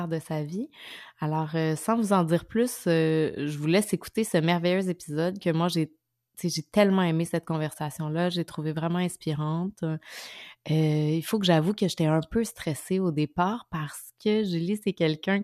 de sa vie. Alors, sans vous en dire plus, je vous laisse écouter ce merveilleux épisode que moi, j'ai sais, j'ai tellement aimé cette conversation-là, j'ai trouvé vraiment inspirante. Euh, il faut que j'avoue que j'étais un peu stressée au départ parce que Julie, c'est quelqu'un